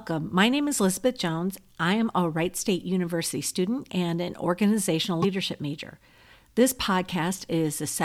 welcome. My name is Elizabeth Jones. I am a Wright State University student and an organizational leadership major. This podcast is the